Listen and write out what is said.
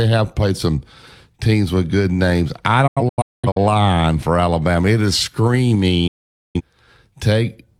they have played some teams with good names. I don't like the line for Alabama. It is screaming. Take